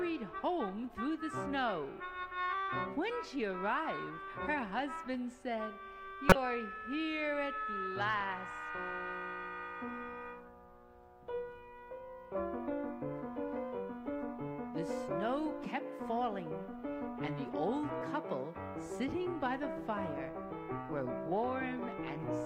home through the snow. When she arrived, her husband said, You're here at last. The snow kept falling and the old couple sitting by the fire were warm and